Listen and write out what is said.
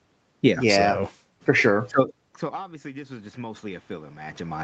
Yeah, yeah, so. for sure. So so obviously this was just mostly a filler match in my opinion.